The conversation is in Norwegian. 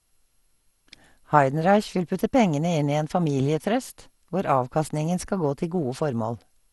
Heidenreich vil putte pengene inn i en familietrust, hvor avkastningen skal gå til gode formål.